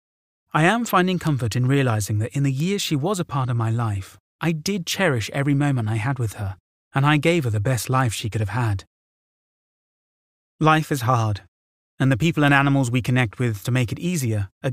I am finding comfort in realizing that in the years she was a part of my life, I did cherish every moment I had with her, and I gave her the best life she could have had. Life is hard, and the people and animals we connect with to make it easier are